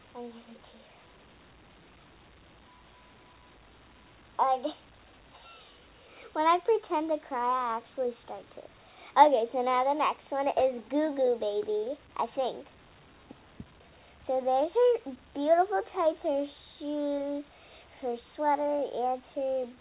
I'm gonna tear. Okay. when I pretend to cry, I actually start to. Okay, so now the next one is Goo Goo Baby, I think. So there's her beautiful tights, her shoes, her sweater, and her